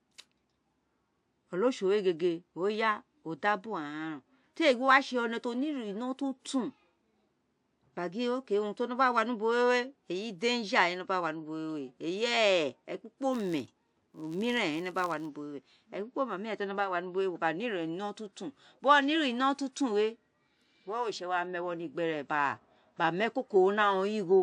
wé gégé o da gba bu ru aghan reu o, té sé gin wo wa sé one ti one ire ino tuntun gba gin ti o nọ gba wa ni ubo wé eyi danger owun éè no wa ni ubo we eyi ekpikpónwe mirew owun ré no gba wa ni ubo wé elapíkpómẹ miren ti o wino wani ubo wé nko ka ne ire ino yun tun, bi uwo nw irẹ inọ tuntun wé aritse wa nu ewo ni gbe re, back gba mu ekoko ro ni aghan origho